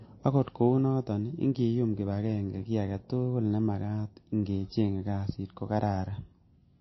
Okot kounoton, ingiyum kibag'eng'e kiy agetugul nemakat ing'echange kasit ko kararan.